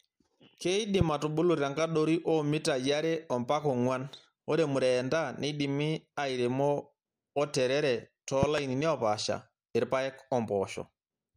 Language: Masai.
Keidim atubulu tenkadori oo mitai are ompaka ong'uan. Ore murendaa neidimi airemo onterere (too lainini oopasha),irpaek wempoosho.